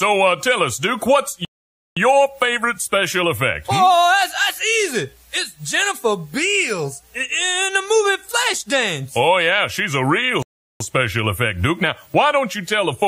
So, uh, tell us, Duke, what's your favorite special effect? Hmm? Oh, that's, that's easy. It's Jennifer Beals in the movie Flashdance. Oh, yeah, she's a real special effect, Duke. Now, why don't you tell the